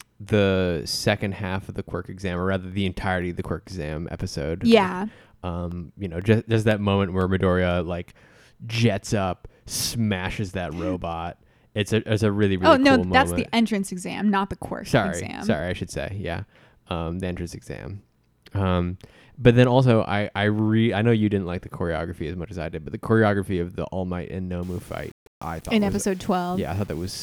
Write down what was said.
the second half of the quirk exam, or rather the entirety of the quirk exam episode. Yeah, um, you know, just, just that moment where Midoriya like jets up smashes that robot. It's a it's a really really. Oh no, cool that's moment. the entrance exam, not the quirk sorry, exam. Sorry, I should say yeah, um, the entrance exam. Um, but then also I I re I know you didn't like the choreography as much as I did, but the choreography of the All Might and Nomu fight I thought in was, episode twelve. Yeah, I thought that was